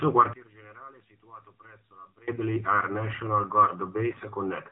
suo quartier generale è situato presso la Bradley Air National Guard Base,